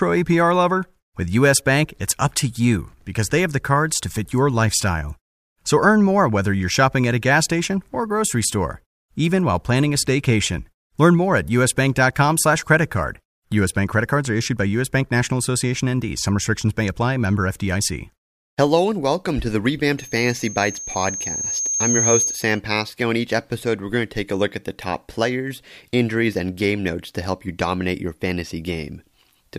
APR lover? With US Bank, it's up to you because they have the cards to fit your lifestyle. So earn more whether you're shopping at a gas station or grocery store, even while planning a staycation. Learn more at usbank.com/slash credit card. U.S. Bank credit cards are issued by U.S. Bank National Association ND. Some restrictions may apply. Member FDIC. Hello and welcome to the revamped Fantasy Bites podcast. I'm your host, Sam Pasco, and each episode we're going to take a look at the top players, injuries, and game notes to help you dominate your fantasy game. To